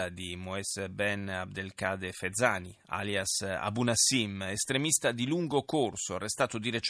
di Moes Ben Abdelkade Fezzani, alias Abu Nassim, estremista di lungo corso, arrestato di